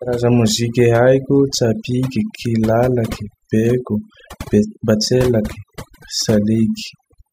Karaza moziky haiko: tsapiky, kilalaky, beko, batrelake, salegy.